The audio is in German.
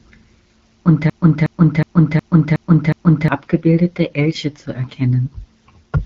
Unter abgebildete Elche zu erkennen.